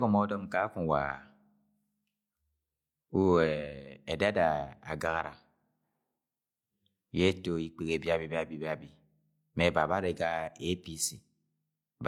egomọ ọdọm kakong wa ẹdada agagara yẹ eto ikpeve biabi, biabi biabi mẹ ẹba bẹ arre ga A. P. C ba